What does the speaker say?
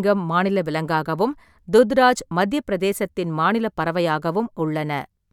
மாநில விலங்காகவும், துத்ராஜ் மத்தியப் பிரதேசத்தின் மாநிலப் பறவையாகவும் உள்ளன.